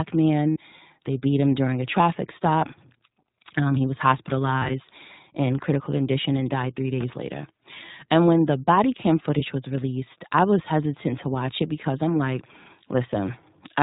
man. They beat him during a traffic stop. Um, he was hospitalized in critical condition and died three days later. And when the body cam footage was released, I was hesitant to watch it because I'm like, listen, I